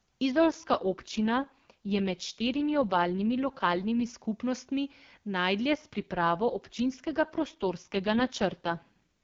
Izolska občina je med štirimi obalnimi lokalnimi skupnostmi najdlje s pripravo občinskega prostorskega načrta.